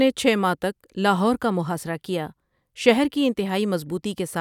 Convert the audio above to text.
نے چھ ماہ تک لاہور کا محاصرہ کیا شہر کی انتہائی مضبوطی کے